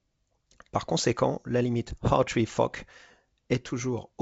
Par conséquent, la limite Hartree-Fock est toujours